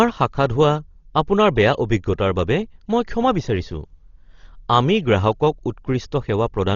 শাখাত হোৱা আপোনাৰ বেয়া অভিজ্ঞতাৰ বাবে মই ক্ষমা বিচাৰিছোঁ। আমি গ্ৰাহকক উৎকৃষ্ট সেৱা প্ৰদান